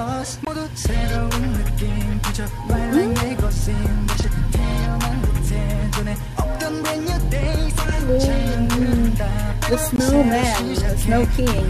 Hmm. Ooh the snowman, the snow king.